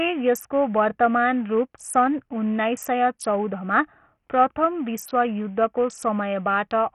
यसको वर्तमान रूप सन् उन्नाइस सय चौधमा प्रथम विश्वयुद्धको समयबाट